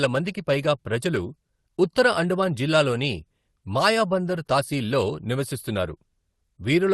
మందికి పైగా ప్రజలు ఉత్తర అండమాన్ జిల్లాలోని మాయాబందర్ తాశీల్లో నివసిస్తున్నారు, వీరిలో